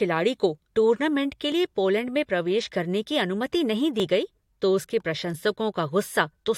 खिलाड़ी को टूर्नामेंट के लिए पोलैंड में प्रवेश करने की अनुमति नहीं दी गई तो उसके प्रशंसकों का गुस्सा तो